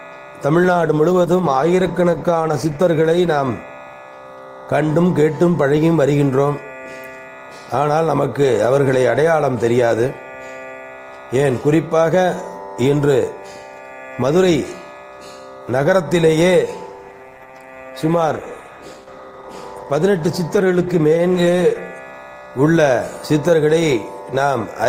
தமிழ்நாடு முழுவதும் ஆயிரக்கணக்கான சித்தர்களை நாம் கண்டும் கேட்டும் பழகியும் வருகின்றோம் ஆனால் நமக்கு அவர்களை அடையாளம் தெரியாது ஏன் குறிப்பாக இன்று மதுரை நகரத்திலேயே சுமார் பதினெட்டு சித்தர்களுக்கு மேலே உள்ள சித்தர்களை நாம்